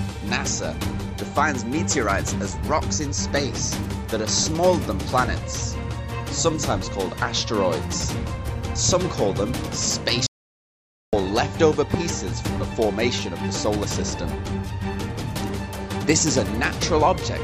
NASA, defines meteorites as rocks in space that are smaller than planets, sometimes called asteroids. Some call them space or leftover pieces from the formation of the solar system. This is a natural object